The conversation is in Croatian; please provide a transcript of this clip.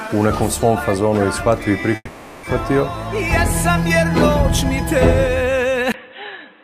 u nekom svom fazonu i shvatio i prihvatio Jesam jer noć mi te